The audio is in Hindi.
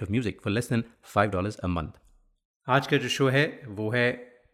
of music for less than five dollars a month आज का जो शो है वो है